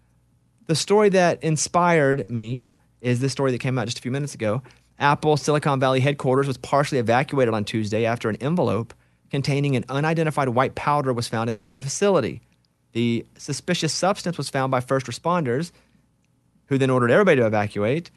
The story that inspired me is the story that came out just a few minutes ago. Apple Silicon Valley headquarters was partially evacuated on Tuesday after an envelope containing an unidentified white powder was found facility. The suspicious substance was found by first responders, who then ordered everybody to evacuate.